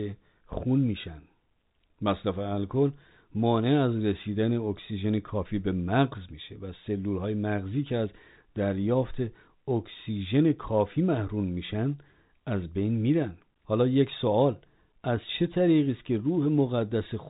خون میشن مصرف الکل مانع از رسیدن اکسیژن کافی به مغز میشه و سلول های مغزی که از دریافت اکسیژن کافی محروم میشن از بین میرن حالا یک سوال از چه طریقی است که روح مقدس